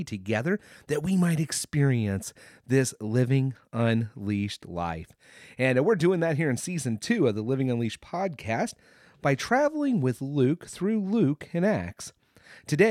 together that we might experience this living unleashed life. And we're doing that here in season two of the Living Unleashed podcast by traveling with Luke through Luke and Acts. Today,